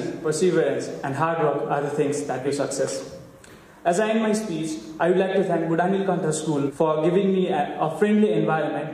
perseverance, and hard work are the things that you success. As I end my speech, I would like to thank Budhanilkantha School for giving me a, a, friendly environment